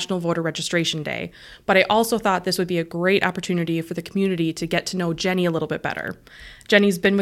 Voter Registration Day, but I also thought this would be a great opportunity for the community to get to know Jenny a little bit better. Jenny's been